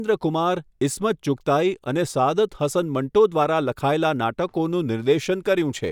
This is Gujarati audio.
કુમાર, ઈસ્મત ચુગતાઈ અને સઆદત હસન મંટો દ્વારા લખાયેલા નાટકોનું નિર્દેશન કર્યું છે.